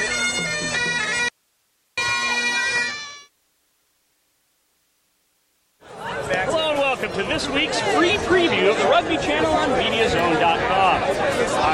to this week's free preview of the Rugby Channel on MediaZone.com.